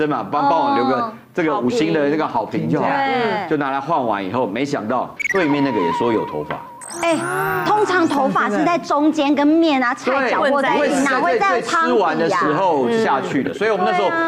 嘛，帮帮我留个这个五星的那个好评就好，就拿来换完以后，没想到对面那个也说有头发。哎，通常头发是在中间跟面啊菜角或者哪会在吃完的时候下去的，所以我们那时候